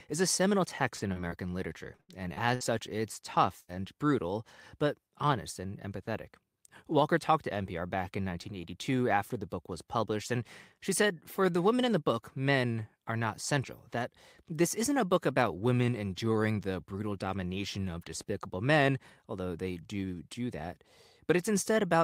is a seminal text in American literature, and as such, it's tough and brutal, but honest and empathetic. Walker talked to NPR back in 1982 after the book was published, and she said, For the women in the book, men are not central. That this isn't a book about women enduring the brutal domination of despicable men, although they do do that, but it's instead about